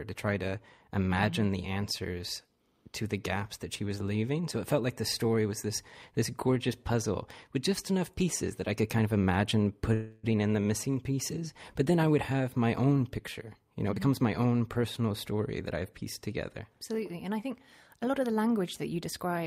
to try to imagine the answers to the gaps that she was leaving. So it felt like the story was this this gorgeous puzzle with just enough pieces that I could kind of imagine putting in the missing pieces, but then I would have my own picture. You know, it mm-hmm. becomes my own personal story that I have pieced together. Absolutely. And I think a lot of the language that you describe,